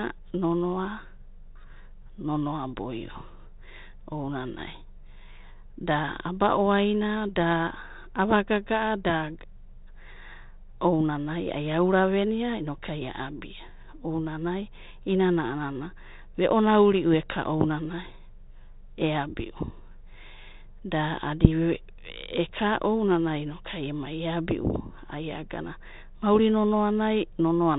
nonoa, nonoa boi'o, ounanai, da aba oura, da ava gaga'a, da ounanai ai oura venia inokuai a'abia, ounanai i'inana veorau riu eka ounanai eabiu. Da adi eka ounanai, eka emai eabiu i agana mauri nanoanai